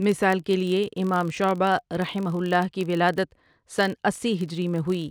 مثال کے لیے امام شعبہ رحمہ اللہ کی ولادت سنہ اسی ہجری میں ہوئی ۔